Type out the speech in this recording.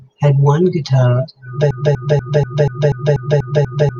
had one guitar, bass, one